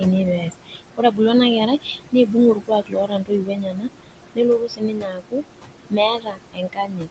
aanei pee eyas ore ebulu ena kerai neibung'i orkuak oota intoiwuo enyenak nelotu sininye aaku meeta enganyit ata